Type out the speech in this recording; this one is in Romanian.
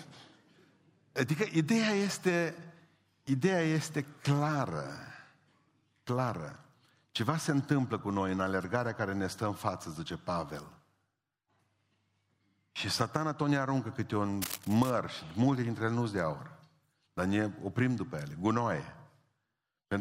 Adică ideea este, ideea este clară. Clară. Ceva se întâmplă cu noi în alergarea care ne stă în față, zice Pavel. Și satana tot ne aruncă câte un măr și multe dintre ele nu de aur. Dar ne oprim după ele, gunoaie. Pentru